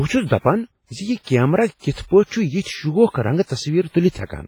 بہٕ چُھس دَپان زِ یہِ کیمرا کتھ پٲٹھۍ چُھ یتھۍ شوخ رنٛگہٕ تصویٖر تُلِتھ ہٮ۪کان!